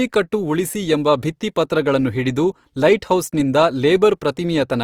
ಜಲ್ಲಿಕಟ್ಟು ಉಳಿಸಿ ಎಂಬ ಭಿತ್ತಿಪತ್ರಗಳನ್ನು ಹಿಡಿದು ಲೈಟ್ಹೌಸ್ನಿಂದ ಲೇಬರ್ ಪ್ರತಿಮೆಯ